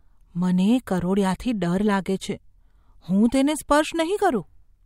મને કરોળિયાથી ડર લાગે છે. હું તેને સ્પર્શ નહીં કરું.